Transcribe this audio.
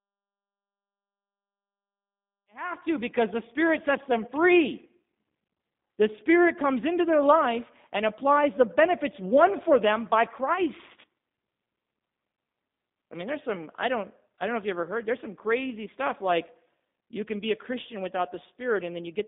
Yes, they have to. They have to because the Spirit sets them free. The Spirit comes into their life and applies the benefits won for them by Christ. I mean, there's some, I don't, I don't know if you ever heard, there's some crazy stuff like you can be a Christian without the Spirit and then you get